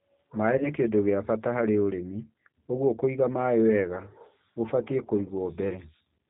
Maĩ kĩndũ gĩa bata harĩ ũrĩmi, ũguo kũiga maĩ wega gũbatie kũigwo mbere.